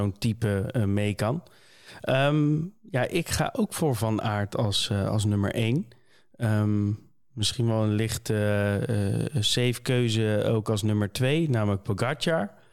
zo'n type mee kan. Ehm, ja, ik ga ook voor Van Aert als, als nummer 1. Ehm, misschien wel een lichte uh, safe keuze ook als nummer 2, namelijk Pogacar.